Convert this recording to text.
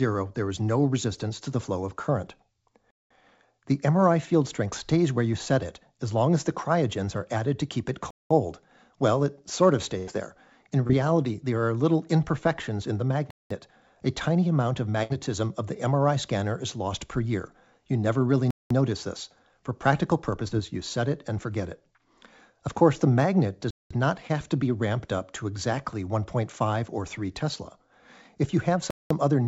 zero, there is no resistance to the flow of current. The MRI field strength stays where you set it, as long as the cryogens are added to keep it cold. Well, it sort of stays there. In reality, there are little imperfections in the magnet, a tiny amount of magnetism of the MRI scanner is lost per year. You never really notice this. For practical purposes, you set it and forget it. Of course, the magnet does not have to be ramped up to exactly 1.5 or 3 Tesla. If you have some other